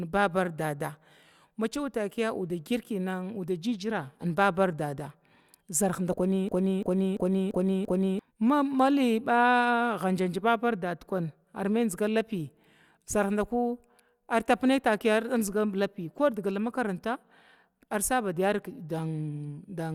babar didaada, macewa takiya yude kirkiya nuda jijira awaran daada ardi baba zərh dukani ma liba gajanj babar di daadi ar maya ziga lapi, zərh dakuni armathy zinga lapi bi ku ardigal da ma makaranta ar sabu bad ya